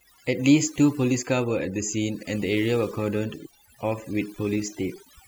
at least two Police cars were at the scene and the area were cordoned off with Police tape